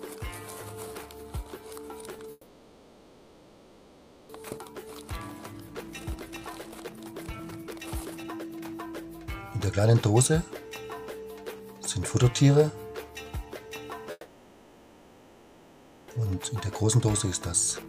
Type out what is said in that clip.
In der kleinen Dose sind Futtertiere, und in der großen Dose ist das